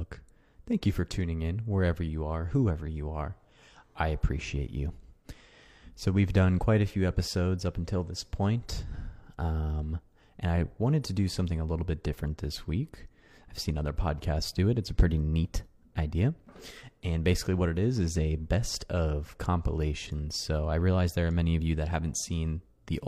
Thank you for tuning in wherever you are, whoever you are. I appreciate you. So, we've done quite a few episodes up until this point, um, and I wanted to do something a little bit different this week. I've seen other podcasts do it, it's a pretty neat idea. And basically, what it is is a best of compilation. So, I realize there are many of you that haven't seen the